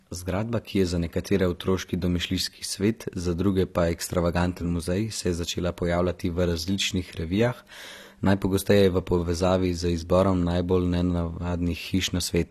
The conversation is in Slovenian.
Zgradba, ki je za nekatere otroški domišljijski svet, za druge pa ekstravaganten muzej, se je začela pojavljati v različnih revijah, najpogosteje v povezavi z izborom najbolj nenavadnih hiš na svetu.